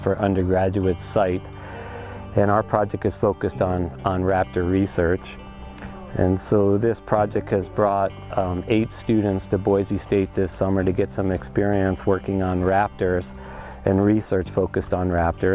for Undergraduate Site. And our project is focused on, on raptor research. And so this project has brought um, eight students to Boise State this summer to get some experience working on raptors and research focused on raptors.